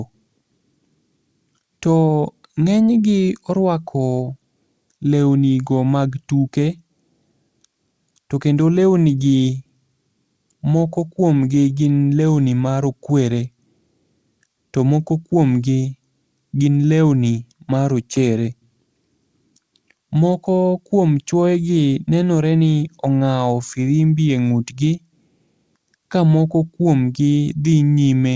To ng'enygi orwako lewnigo mag tuke, to kendo lewnigi moko kuomgi gin lewni marokwere, to moko kuomgi gin lewni marochere. Moko kuom chuoyegi nenore ni ong'awo firimbi e ng'utgi ka moko kuomgi dhi nyime